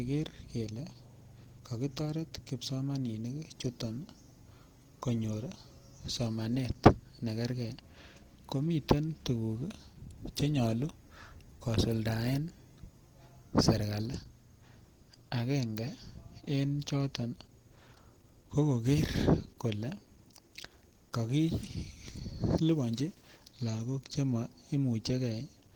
kele kokitoret kipsomaninik chuton konyor somanet nekergee komiten tuguk chenyolu kosuldaen serikal akenge en choton kokoker kole kokilipanji lakok chemoimucheke